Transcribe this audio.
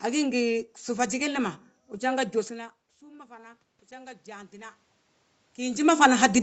agí ngi gfuŧaj gilli ma, ujanga gyósina, bsúm ma fana, ujanga gyaantina. Giinji ma fana hatíde,